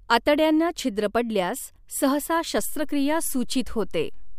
आतड्यांंना छिद्र पडल्यास सहसा शस्त्रक्रिया सूचित होते.